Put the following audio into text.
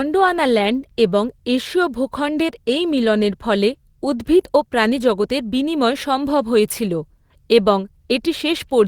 Gondwanaland এবং এশীয় ভূখণ্ডের এই মিলনের ফলে উদ্ভিদ ও প্রাণীজগতের বিনিময় সম্ভব হয়েছিল এবং এটি শেষ